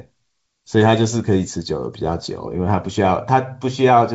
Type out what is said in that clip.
所以它就是可以持久比较久，因为它不需要它不需要就